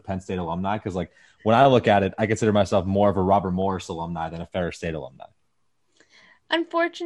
Penn State alumni? Because like when I look at it, I consider myself more of a Robert Morris alumni than a Ferris State alumni. Unfortunately,